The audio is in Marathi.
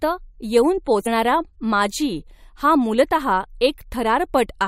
येऊन पोचणारा माज़ी हा मूलतः एक थरारपट